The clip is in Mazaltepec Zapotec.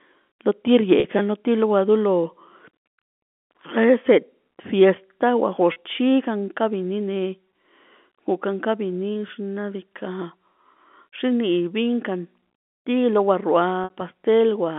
lo tir yeekaꞌn wa lo do esete fiesta wa xochiga ka bi iṉe wkan ka binix ka xini binkan tilo wa lo xua pastel wa